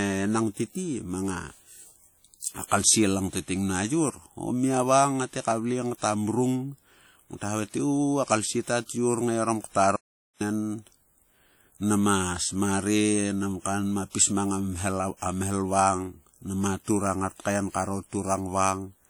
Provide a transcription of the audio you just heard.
E-enang tete mang a-a kalsie langto tiengua yor, o mia vang ngate ka vle, ngta mrung, ngta havae te, o o- a kalsie ta tyor ngae arom ktaro keknen. Na ma sma re, nam kan, nma pis mang a mhel la a mhel vang, nama turang, ngat kaem karo turang vang,